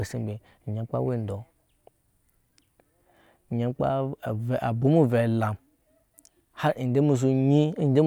obgose mbe anyamkpa awe ndɔɔ onyankpa a bwoma ovɛ elam har ende musu